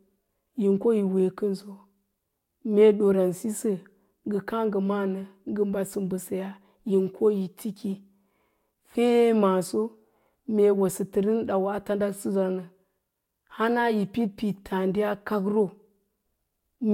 yin ko yi wee kənso mee ɗoora sisi ngə káá ngə máá nə ngən yabsə mbəse yaa yin yi tiki, féé maaso, me wosə tərən dau a tandərsəra nə hana yi piɗ-piɗ a kakro